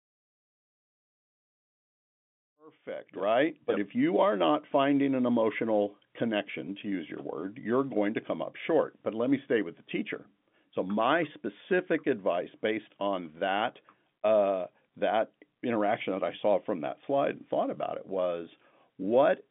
your lesson oh, yes. plan. All those I's dotted, T's crossed. Perfect, yep. right? But yep. if you are not finding an emotional connection, to use your word, you're going to come up short. But let me stay with the teacher. So my specific advice based on that uh, that interaction that I saw from that slide and thought about it was what